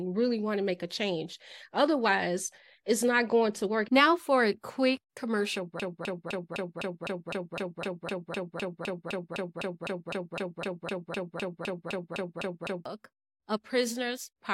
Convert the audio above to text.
and really want to make a change otherwise it's not going to work. Now for a quick commercial break. book, A Prisoner's